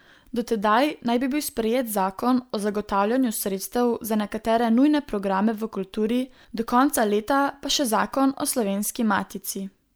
Do tedaj naj bi bil sprejet zakon o zagotavljanju sredstev za nekatere nujne programe v kulturi, do konca leta pa še zakon o Slovenski matici.